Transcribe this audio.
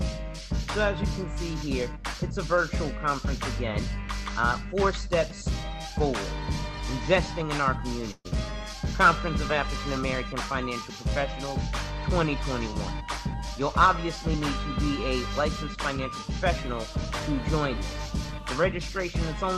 them. So as you can see here, it's a virtual conference again. Uh, four steps forward, investing in our community. Conference of African American Financial Professionals, 2021. You'll obviously need to be a licensed financial professional to join this. The registration is only